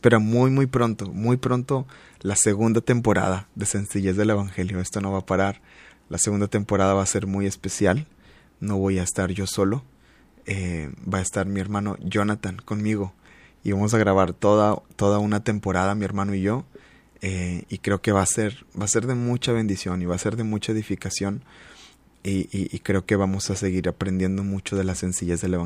Espera muy, muy pronto, muy pronto la segunda temporada de Sencillez del Evangelio. Esto no va a parar. La segunda temporada va a ser muy especial. No voy a estar yo solo. Eh, va a estar mi hermano Jonathan conmigo. Y vamos a grabar toda, toda una temporada, mi hermano y yo. Eh, y creo que va a, ser, va a ser de mucha bendición y va a ser de mucha edificación. Y, y, creo que vamos a seguir aprendiendo mucho de la sencillez del